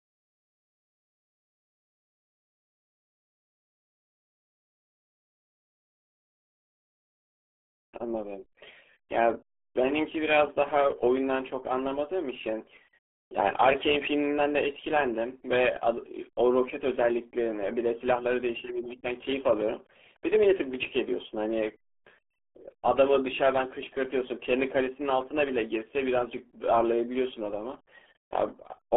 anladım. Ya benimki biraz daha oyundan çok anlamadığım için yani Arcane filminden de etkilendim ve ad- o roket özelliklerini bir de silahları değişebilmekten keyif alıyorum. Bir de milleti gıcık ediyorsun. Hani Adamı dışarıdan kışkırtıyorsun. Kendi kalesinin altına bile girse birazcık darlayabiliyorsun adamı. Ya,